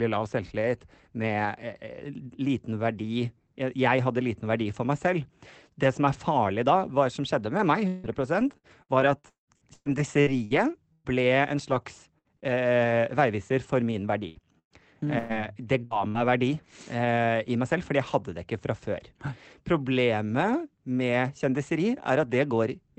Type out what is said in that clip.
lav selvtillit, med eh, eh liten verdi jeg hadde liten verdi for meg selv. Det som er farlig da, hva som skjedde med meg, 100 var at kjendiseriet ble en slags eh, veiviser for min verdi. Mm. Eh, det ga meg verdi eh, i meg selv, Fordi jeg hadde det ikke fra før. Problemet med kjendiseri er at det går